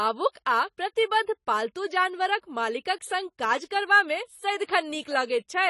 भावुक आ प्रतिबद्ध पालतू जानवरक मालिकक सङ्ग काज करबामे सदिखन नीक लगैत छैक।